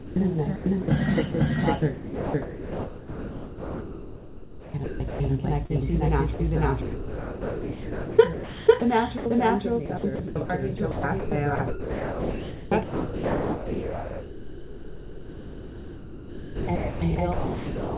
really nice. And I'm sorry if this crickets bother you. Um, I kind of like being connected to the natural sounds of nature. the natural sounds of nature. So Archangel Raphael, take several deep breaths and exhale